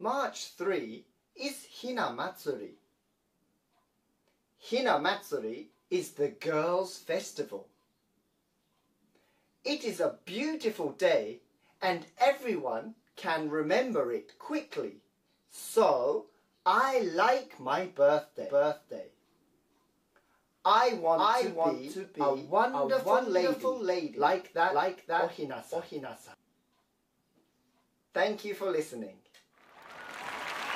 March 3 is Hinamatsuri. Hinamatsuri is the girls' festival. It is a beautiful day and everyone can remember it quickly. So, I like my birthday. I want to be a wonderful lady like that Ohina-san. Thank you for listening.